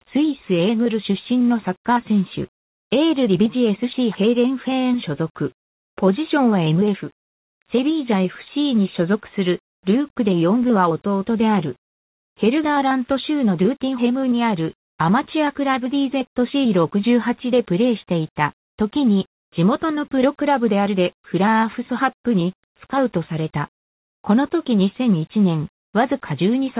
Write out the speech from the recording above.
スイス・エーグル出身のサッカー選手。エール・ディビジ SC ヘイレンフェーン所属。ポジションは MF。セビージャ FC に所属する、ルーク・デ・ヨングは弟である。ヘルダーラント州のドゥーティンヘムにある、アマチュアクラブ DZC68 でプレーしていた、時に、地元のプロクラブであるで、フラーフスハップに、スカウトされた。この時2001年、わずか12